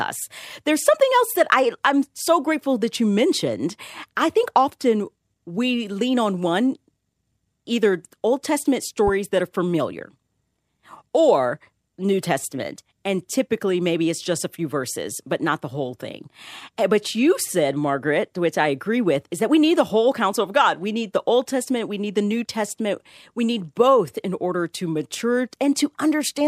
us there's something else that i i'm so grateful that you mentioned i think often we lean on one either old testament stories that are familiar or New Testament. And typically, maybe it's just a few verses, but not the whole thing. Eh, but you said, Margaret, which I agree with, is that we need the whole counsel of God. We need the Old Testament, we need the New Testament, we need both in order to mature and to understand